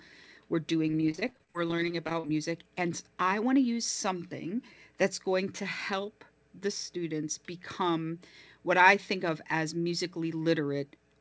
we're doing music, we're learning about music, and I want to use something that's going to help the students become what I think of as musically literate